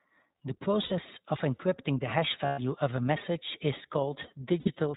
The process of encrypting the hash value of a message is called digital